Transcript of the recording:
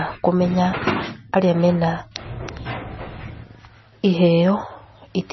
kũmenya arĩa mena, iheo